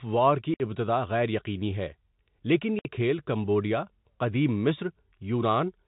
وار کی ابتداء غیر یقینی ہے لیکن کھیل کمبوڈیا، قدیم مصر، یونان،